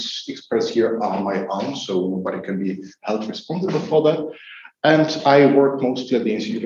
expressed here are my own, so nobody can be held responsible for that. And I work mostly at the Institute